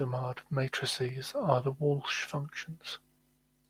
Hadamard matrices are the Walsh functions.